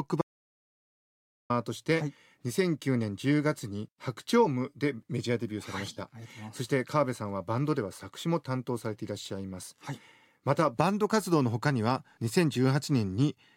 ックバマーとして、はい2009年10月に白鳥無」でメジャーデビューされました、はい、そして川辺さんはバンドでは作詞も担当されていらっしゃいます、はい、またバンド活動の他には2018年に